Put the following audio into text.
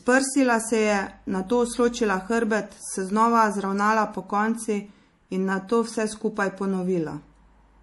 Izprsila se je, nato usločila hrbet, se zopet zravnala pokonci in nato vse skupaj ponovila.